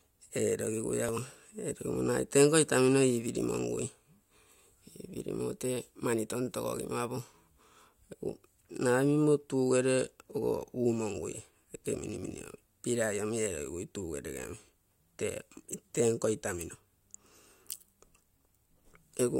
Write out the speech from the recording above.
atagigule tiege itangme ividi mangue, ibidi muke mane ntantoga imabo, naima tuuele umwangi ekemi nimwenyewe, bila yenyewe wetu iulewi ghapi, kenko itamino,